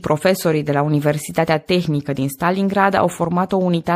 profesorii de la Universitatea Tehnică din Stalingrad au format o unitate